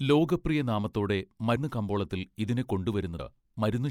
ലോകപ്രിയ നാമത്തോടെ മരുന്ന് കമ്പോളത്തിൽ ഇതിനെ കൊണ്ടുവരുന്നത് മരുന്നു